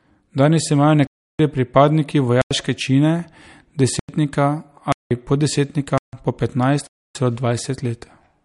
Danes imajo nekateri pripadniki vojaške čine desetnika ali poddesetnika po petnajst celo dvajset let.